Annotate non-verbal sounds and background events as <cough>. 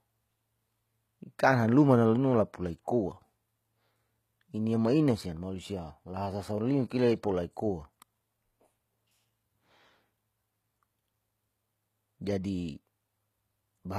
kan haluman nu lapulai koa, ini maina sian malosia lahasa sau ling kila ipolai koa. <hesitation> jadi